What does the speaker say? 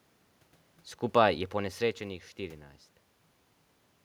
Skupaj je ponesrečenih štirinajst.